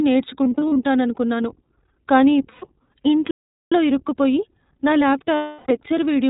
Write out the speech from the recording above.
నేర్చుకుంటూ ఉంటాననుకున్నాను, కానీ ఇప్పుడు ఇంట్లో ఇరుక్కుపోయి, నా ల్యాప్టాప్లో లెక్చర్ వీడియోలు